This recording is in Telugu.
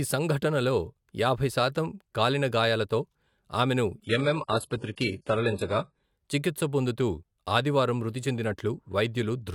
సంఘటనలో, యాబై శాతం కాలిన గాయాలతో, ఆమెను ఎం.ఎం ఆస్పత్రికి తరలించగా, చికిత్స పొందుతూ ఆదివారం మృతిచెందినట్లు వైద్యులు